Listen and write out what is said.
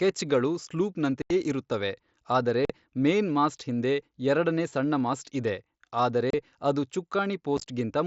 ಕೆಚ್ ಗಳು ಸ್ಲೂಪ್ ನಂತೆಯೇ ಇರುತ್ತವೆ, ಆದರೆ ಮೇನ್ ಮಾಸ್ಟ್ ಹಿಂದೆ ಎರಡನೇ ಸಣ್ಣ ಮಾಸ್ಟ್ ಇದೆ, ಆದರೆ ಅದು ಚುಕ್ಕಾಣಿ ಪೋಸ್ಟ್ ಗಿಂತ